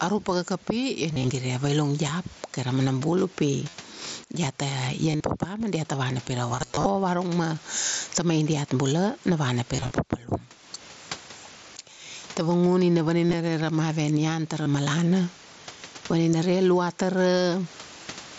aurupa kakapi, io ina gire vailung iap, kaira manabul upi, diata ian papa ma diata vana pi ra vartovo varung ma tamai diat bula, na vana pira papalum. Tavangun ina vaninare ra mave nian tara malana, vaninare lua tara,